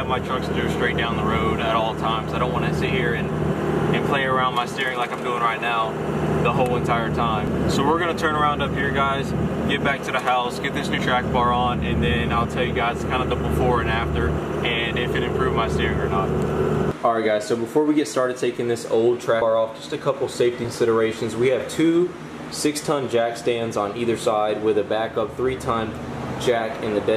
my trucks do straight down the road at all times I don't want to sit here and and play around my steering like I'm doing right now the whole entire time. So we're gonna turn around up here, guys, get back to the house, get this new track bar on, and then I'll tell you guys kind of the before and after, and if it improved my steering or not. All right, guys, so before we get started taking this old track bar off, just a couple safety considerations. We have two six-ton jack stands on either side with a backup three-ton jack in the dead